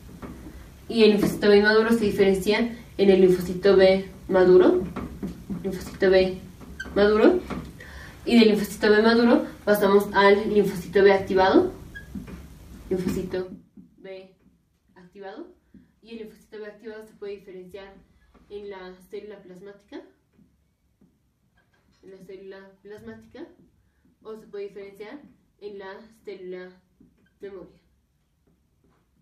Y el linfocito B inmaduro se diferencia en el linfocito B maduro. Linfocito B maduro. Y del linfocito B maduro pasamos al linfocito B activado linfocito B activado. Y el linfocito B activado se puede diferenciar en la célula plasmática, en la célula plasmática, o se puede diferenciar en la célula memoria.